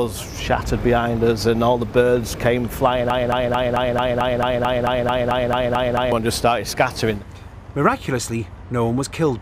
shattered behind us, and all the birds came flying everyone just started scattering. Miraculously, no one was killed